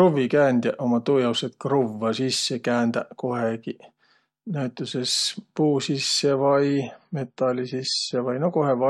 Kruvvikäändjäq ummaq tuujaos, et kruvvõ sisse käändäq kohegiq. Näütüses puu sisse vai metali sisse vai no, kohe